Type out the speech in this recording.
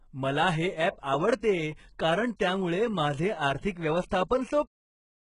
मला हे ॲप आवडते कारण त्यामुळे माझे आर्थिक व्यवस्थापन सोपे होते.